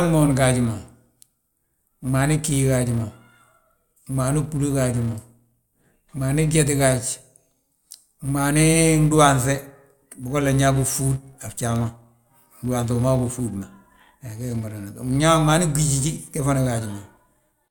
Gmaani gmoon gaaji ma gmaani ghii gaaji ma, gmaani gbúlu gaaji ma, gmaani gyeti gaaj, gmaani gdúhaanŧe, bigolla nyaa bo fúud a fjaa ma, ndúhaanŧi wi ma gí fúd ma, he gee gi mmadana, hee gmaani jijijiii ge fana gaaji a